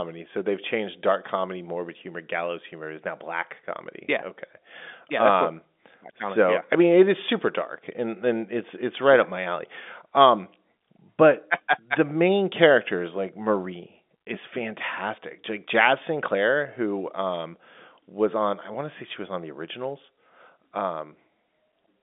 comedy, so they've changed dark comedy, morbid humor, gallows humor is now black comedy. Yeah. Okay. Yeah. Um, what, so yeah. I mean, it is super dark, and and it's it's right up my alley. Um, but the main characters like Marie is fantastic. Like Jazz Sinclair, who um was on, I want to say she was on the originals. Um,